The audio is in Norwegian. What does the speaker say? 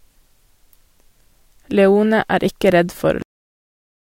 Leone er ikke redd for